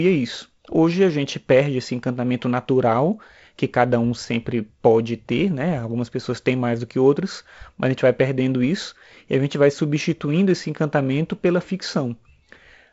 isso. Hoje a gente perde esse encantamento natural que cada um sempre pode ter, né? Algumas pessoas têm mais do que outras, mas a gente vai perdendo isso e a gente vai substituindo esse encantamento pela ficção.